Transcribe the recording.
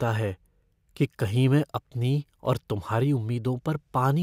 है कि कहीं मैं अपनी और तुम्हारी उम्मीदों पर पानी